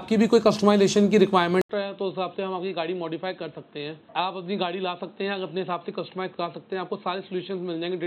आपकी भी कोई कस्टमाइजेशन की रिक्वायरमेंट है तो उस हिसाब से हम आपकी गाड़ी मॉडिफाई कर सकते हैं आप अपनी गाड़ी ला सकते हैं अपने हिसाब से कस्टमाइज़ करा सकते हैं आपको सारे सोल्यूशन मिल जाएंगे